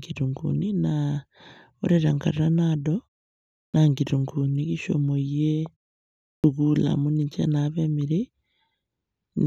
inkirunguuni naa wore tenkata naado, naa inkirunguuni kishomoyie sukuul amu ninche naapa emiri,